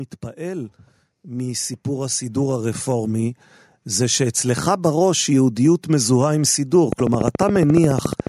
מתפעל מסיפור הסידור הרפורמי, זה שאצלך בראש יהודיות מזוהה עם סידור. כלומר, אתה מניח